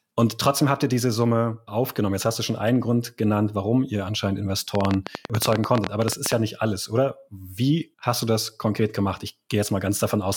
Und trotzdem habt ihr diese Summe aufgenommen. Jetzt hast du schon einen Grund genannt, warum ihr anscheinend Investoren überzeugen konntet. Aber das ist ja nicht alles, oder? Wie hast du das konkret gemacht? Ich gehe jetzt mal ganz davon aus,